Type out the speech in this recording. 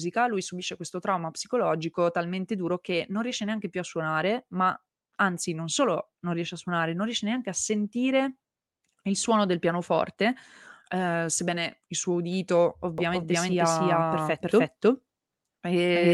musica, lui subisce questo trauma psicologico talmente duro che non riesce neanche più a suonare, ma anzi non solo non riesce a suonare, non riesce neanche a sentire il suono del pianoforte, eh, sebbene il suo udito ovviamente sia perfetto, eh,